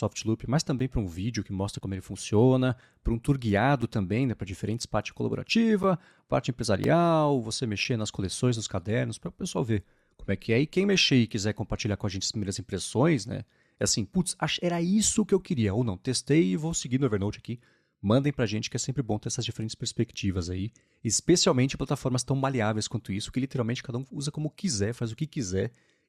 Loop, mas também para um vídeo que mostra como ele funciona, para um tour guiado também, né, para diferentes partes colaborativa, parte empresarial, você mexer nas coleções, nos cadernos, para o pessoal ver como é que é. E quem mexer e quiser compartilhar com a gente as primeiras impressões, né? É assim, putz, era isso que eu queria, ou não, testei e vou seguir no Evernote aqui. Mandem para a gente que é sempre bom ter essas diferentes perspectivas aí, especialmente plataformas tão maleáveis quanto isso, que literalmente cada um usa como quiser, faz o que quiser